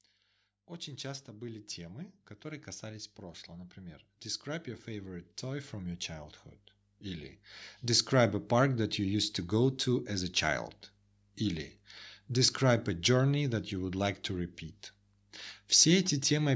Очень часто были темы, которые касались прошлого. Например, Describe your favorite toy from your childhood. Или Describe a park that you used to go to as a child. Или Describe a journey that you would like to repeat. Все эти темы